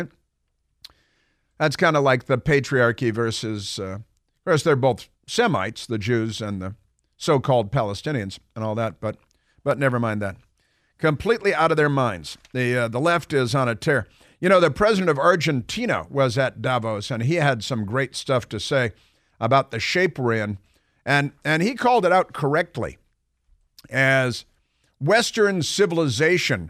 That's kind of like the patriarchy versus, uh, of course, they're both Semites, the Jews and the so called Palestinians and all that, but, but never mind that. Completely out of their minds. The, uh, the left is on a tear. You know, the president of Argentina was at Davos, and he had some great stuff to say about the shape we're in. And, and he called it out correctly as Western civilization